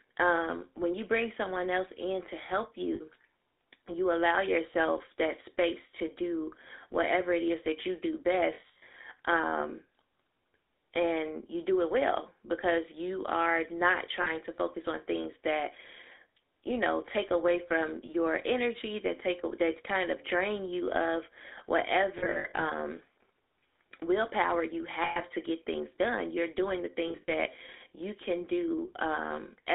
Um, when you bring someone else in to help you, you allow yourself that space to do whatever it is that you do best um, and you do it well because you are not trying to focus on things that you know take away from your energy that take that kind of drain you of whatever um, willpower you have to get things done you're doing the things that you can do um,